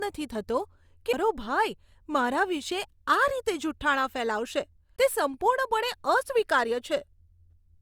નથી થતો કે મારો ભાઈ, મારા વિશે આ રીતે જુઠાણા ફેલાવશે. તે સંપૂર્ણપણે અસ્વીકાર્ય છે.